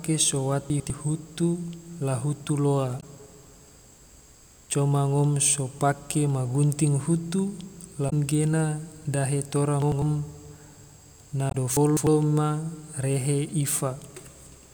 so wati hutu la hutu loa, coma ngom so pake ma gunting hutu la gena dahe tora ngom na dofola ma rehe ifa